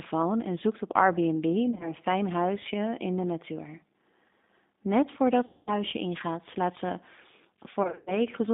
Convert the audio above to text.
telefoon en zoekt op Airbnb naar een fijn huisje in de natuur. Net voordat huisje ingaat, slaat ze voor een week gezonde